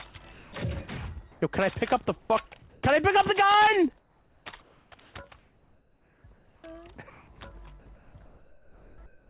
Yo, can I pick up the fuck? Can I pick up the gun?